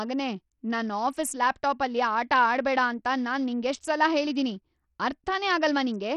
ಮಗನೇ, ನನ್ ಆಫೀಸ್ ಲ್ಯಾಪ್‌ಟಾಪಲ್ಲಿ ಆಟ ಆಡ್ಬೇಡ ಅಂತ ನಾನ್ ನಿಂಗೆಷ್ಟ್ ಸಲ ಹೇಳಿದೀನಿ? ಅರ್ಥನೇ ಆಗಲ್ವಾ ನಿಂಗೆ?!